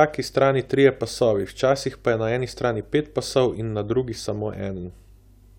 vsaki strani trije pasovi, včasih pa je na eni strani pet pasov in na drugi samo eden.